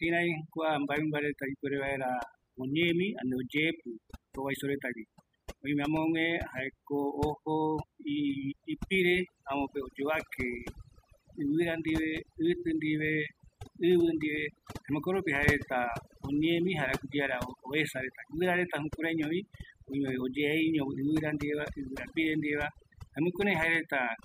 kua mbaemɨmba reta oñemi ani oyeepɨ jovaiso reta gui, oime amogue ipire omboyovake ɨvɨ ndive ani ɨvɨra ndive, jukurai aguiye ara oyeesareta, guirareta jukuraiñovi, jare